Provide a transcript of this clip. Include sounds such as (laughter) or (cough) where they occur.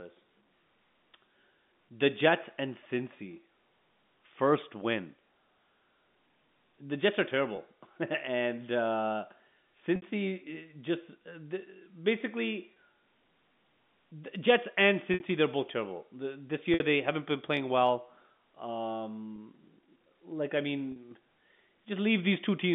The Jets and Cincy, first win. The Jets are terrible, (laughs) and uh, Cincy uh, just uh, basically Jets and Cincy, they're both terrible. This year, they haven't been playing well. Um, like, I mean, just leave these two teams